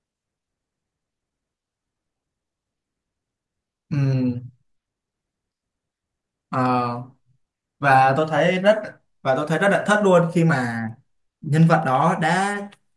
Ừm, ờ, và tôi thấy rất và tôi thấy rất là thất luôn khi mà nhân vật đó đã